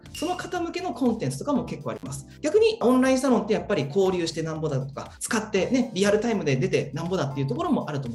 その方向けのコンテンツとかも結構あります。逆にオンラインサロンってやっぱり交流してなんぼだとか、使ってね、リアルタイムで出てなんぼだっていうところもあると思